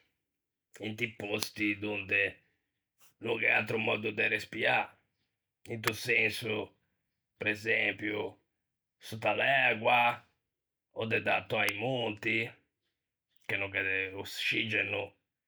inti pòsti donde no gh'é atro mòddo de respiâ, into senso, presempio, sotta à l'ægua, ò de d'ato a-o monti, che no gh'é oscigeno,